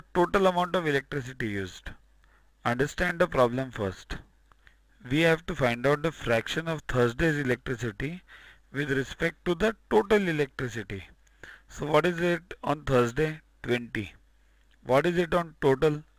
total amount of electricity used. Understand the problem first. We have to find out the fraction of Thursday's electricity with respect to the total electricity. So what is it on Thursday? 20. What is it on total?